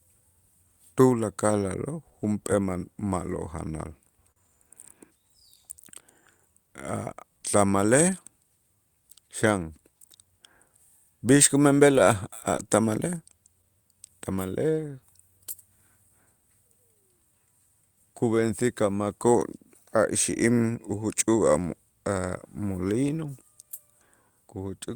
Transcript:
tulakal a'lo' junp'ee ma- ma'lo' janal a' samalej xan b'ix kumenb'el a'-a' tamalej tamalej kub'ensik a' makoo' a' ixi'im ujuch'ä' a' a' molino kujuch'äk